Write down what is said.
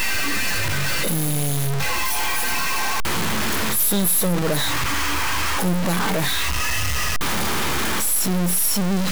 sinsobera, kinkagera sinsibi.